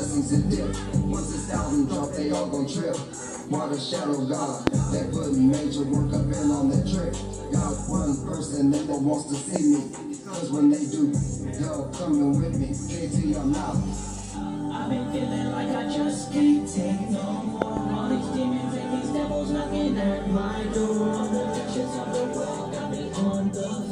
blessings a dip. Once this album drop, they all gon' trip. Water shadow God, they put major work up in on the trip. Got one person that wants to see me. Cause when they do, they all coming with me. Stay to your mouth. I've been feeling like I just can't take no more. All these demons and these devils knocking at my door.